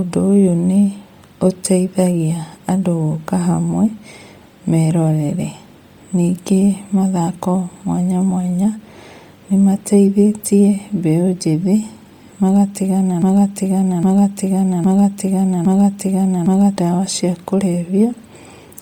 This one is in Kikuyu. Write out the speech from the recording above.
ũndũ ũyũ nĩ ũteithagia andũ gũka hamwe merorere. Ningĩ mathako mwanya mwanya, nĩmateithĩtie mbeũ njĩthi magatigana ndawa cia kũrebia,